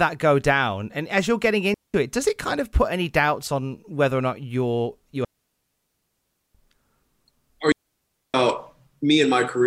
that go down, and as you're getting into it, does it kind of put any doubts on whether or not you're you're Are about me and my